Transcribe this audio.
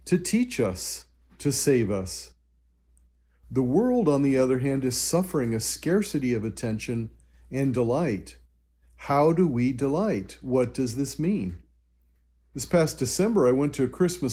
to teach us, to save us. The world, on the other hand, is suffering a scarcity of attention and delight. How do we delight? What does this mean? This past December, I went to a Christmas